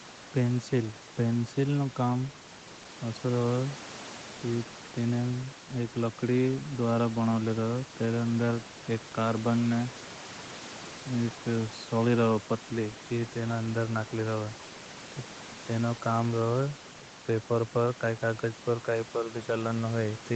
पेंसिल नो काम असर होगा तेनें एक लकडी द्वारा बनावली। होगा अंदर एक कार्बन है एक सोली होगा पतली ची तेनें। अंदर नाकली होगा काम रहा है पेपर पर काई कागज पर। काई पर भी चलना है ती